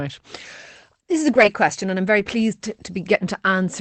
Right. This is a great question, and I'm very pleased to, to be getting to answer